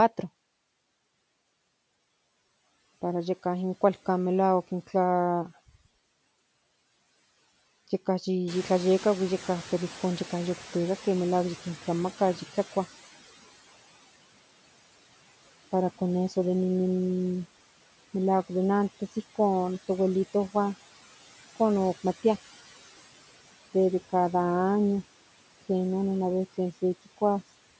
para yeka melahuak intla yeka yikihuetahui yeka ijkon yu tekake melahuak yi tlamaka yi tlakua para con eso yi nin melahuak den antes ijkon to buelitojua ijkon matia debe cada año tlen non teln se kikuas